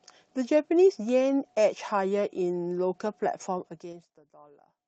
the Japanese yen edged higher in local platform against the dollar